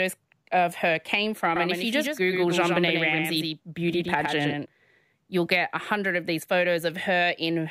of her came from. And if you just Google JonBenét Ramsey beauty pageant, you'll get a hundred of these photos of her in